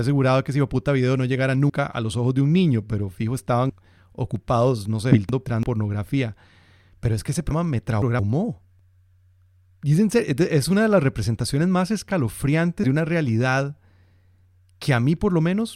asegurado que ese puta video no llegara nunca a los ojos de un niño, pero fijo estaban ocupados, no sé, filtrando pornografía. Pero es que ese programa me traumó. Y es una de las representaciones más escalofriantes de una realidad que a mí por lo menos